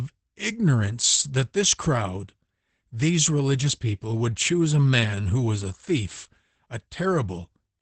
ignorance that this crowd, these religious people, would choose a man who was a thief, a terrible